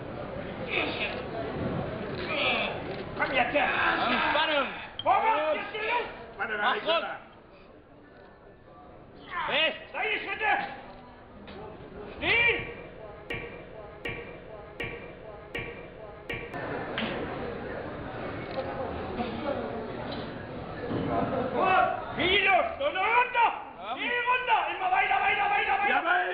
Kom je ter. Span hem. Wat je Span hem. Mach rond. Best. Daar is het. Viele Stunde runter! Ja. Geh runter! Immer weiter, weiter, weiter, weiter! Jawohl!